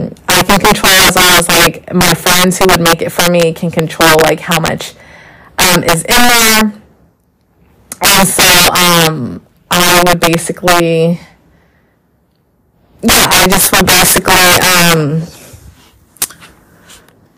I can control as well as like my friends who would make it for me can control like how much um is in there. And so um I would basically yeah, I just would basically um